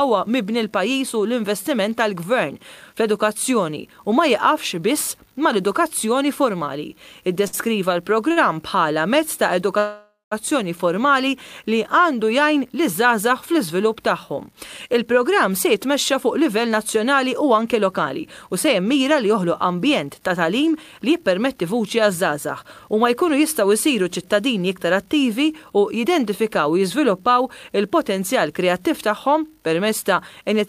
huwa mibni l-pajjiż u l-investiment tal-gvern fl-edukazzjoni u ma jaqafx biss mal-edukazzjoni formali. Id-deskriva l-programm bħala mezz ta' edukazzjoni formali li għandu jajn li zazax fl-iżvilupp tagħhom. Il-programm se jitmexxa fuq livell nazzjonali u anke lokali u se jemmira li joħlu ambjent ta' talim li jippermetti vuċi għaż-żgħażagħ u ma jkunu jistgħu jsiru ċittadini iktar attivi u jidentifikaw u jiżviluppaw il-potenzjal kreattiv tagħhom permezz ta'